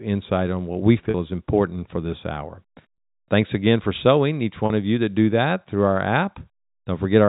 insight on what we feel is important for this hour. Thanks again for sewing, each one of you that do that through our app. Don't forget our